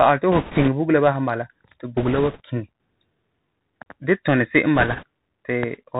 pa'alɛ ti fu kiŋe bugum la basɛ mɛ bala, ti bugum la wan kiŋe. Di tuni se'em n bala ti fu